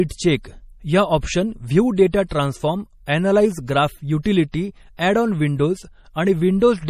check या option view data transform analyse graph utility add on windows आणि Windows